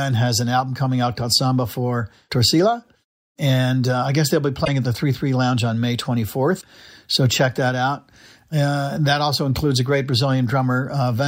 has an album coming out called Samba for Torcila. And uh, I guess they'll be playing at the 33 Lounge on May 24th. So check that out. Uh, that also includes a great Brazilian drummer, uh,